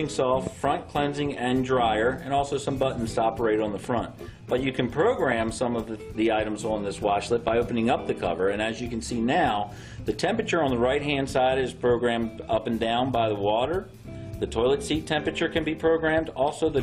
solve, front cleansing and dryer, and also some buttons to operate on the front. But you can program some of the, the items on this washlet by opening up the cover, and as you can see now, the temperature on the right hand side is programmed up and down by the water. The toilet seat temperature can be programmed, also the